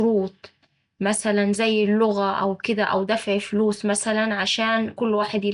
شروط مثلا زي اللغة أو كدا أو دفع فلوس مثلا عشان كل واحد